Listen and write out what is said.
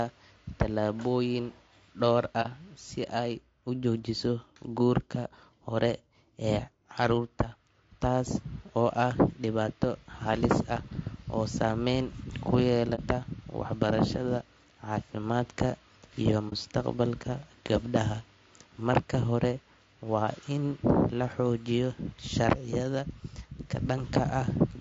talaboyin dor ah si ee ujojiso xarunta tas oo ah diwato halis ah oo samen kuyelata cafimaadka iyo mustaqbalka geebdaha marka hore waa in laxija iyadho